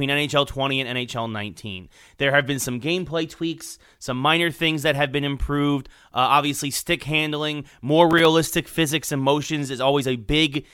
NHL 20 and NHL 19. There have been some gameplay tweaks, some minor things that have been improved. Uh, obviously, stick handling, more realistic physics and motions is always a big